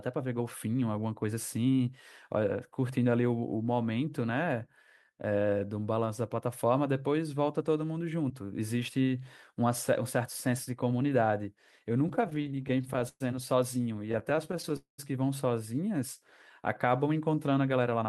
até para ver golfinho, alguma coisa assim, olha, curtindo ali o, o momento, né? eh, de um balanço da plataforma, depois volta todo mundo junto. Existe uma ce- um certo senso de comunidade. Eu nunca vi ninguém fazendo sozinho, e até as pessoas que vão sozinhas acabam encontrando a galera lá na